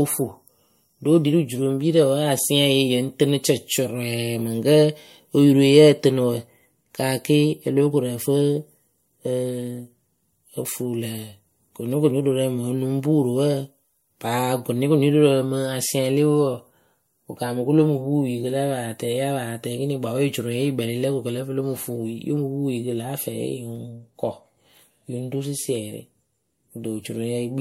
fuu ɖo ɖi rɨ juroŋpirǝ wǝ́ asiɛŋyǝ yɨŋ tɨnɨ cwɛcwɛrɛ mɨŋkǝ oyuroe yǝ́ǝ tɨnɨ wǝǝ kaa ke o lóo koru ǝ fɨ o fuu lǝ̈ gʊnɩkʊnɩrorǝ mɨŋ ǝ lɨŋ puu rɨ wǝǝ paa gʊnɩkʊnɩrorǝ mɨ asiɛŋyǝ le we wǝǝ wɨ kaamɨ kɨ lo mɨ puu yɨ kɨ la paa tɛŋ ya paa tɛŋ ekini kpawe ojuroŋyǝ we yɨ kpɛlɩ lǝ ko kɨ lǝ fɨ lo mɨ fuu yɨ yo mɨ puu yɨ kɨ lǎ afɛɛye yɨŋ kɔ yɨŋ ru sɩsiɛrɩ kɨto ocuroŋyǝ yɨ